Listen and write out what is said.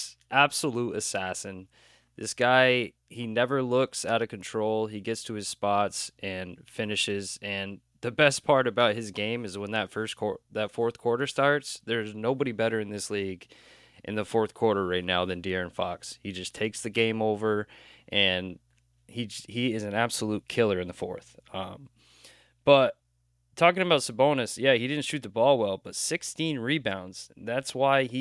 absolute assassin. This guy, he never looks out of control. He gets to his spots and finishes. And the best part about his game is when that first quarter, that fourth quarter starts. There's nobody better in this league in the fourth quarter right now than De'Aaron Fox. He just takes the game over, and he he is an absolute killer in the fourth. Um, but talking about Sabonis, yeah, he didn't shoot the ball well, but 16 rebounds. That's why he